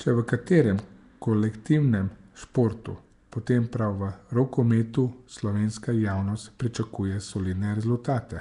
Če v katerem kolektivnem športu, potem prav v rokometu slovenska javnost pričakuje solidne rezultate.